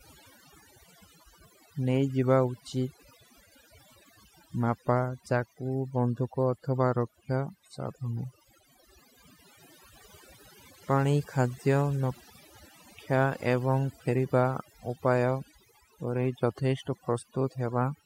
ନହୀଂ ଜିଵା ଉଚୀଦ ମାପା ଚାକୁ। ବଂଧୋ କୋ ଅଥଵା ରୋଖ୍ଯା ସାଧନ ପାନୀ ଖାଜ୍ଯୋ ନପ୍ଖ୍ଯା। ଏବଂଗଫେରୀବା ଉପାଯୋ ବରେ ଜତେଶ୍ଟ ଫ୍ରସ୍ତୁଥ ହୈବଵ